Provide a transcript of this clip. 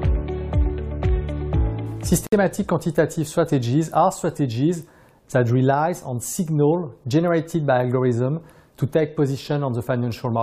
Systematic quantitative strategies are strategies that relies on signal generated by algorithm to take position on the financial